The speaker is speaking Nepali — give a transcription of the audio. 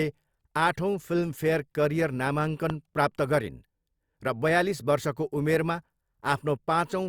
आठौँ फिल्मफेयर करियर नामाङ्कन प्राप्त गरिन् र बयालिस वर्षको उमेरमा आफ्नो पाँचौ